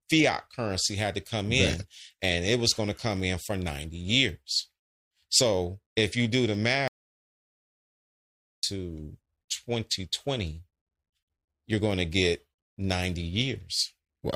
fiat currency had to come in and it was going to come in for 90 years. So if you do the math to 2020, you're going to get 90 years. Wow.